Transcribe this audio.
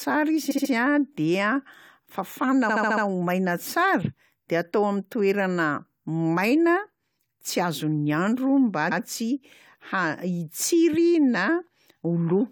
tsara izy a dia fafana ho maina tsara de atao amin'ny toerana maina tsy azon'ny andro mba tsy ha- hitsiry na ho lo.